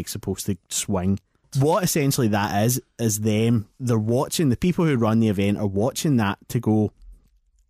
supposed to swing what essentially that is is them they're watching the people who run the event are watching that to go